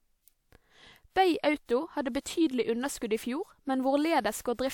- Bay Auto hadde betydelig underskudd i fjor , men hvorledes går